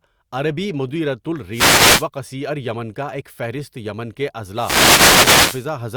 عربی مديرية الريدة وقصيعر یمن کا ایک فہرست یمن کے اضلاع جو محافظہ